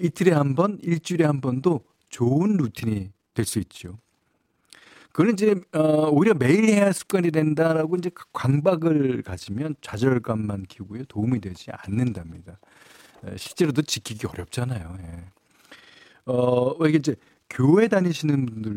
이틀에 한 번, 일주일에 한 번도 좋은 루틴이 될 수 있죠. 그는 이제 어, 오히려 매일 해야 습관이 된다라고 이제 광박을 가지면 좌절감만 키우고요 도움이 되지 않는답니다. 어, 실제로도 지키기 어렵잖아요. 예. 어 이게 이제 교회 다니시는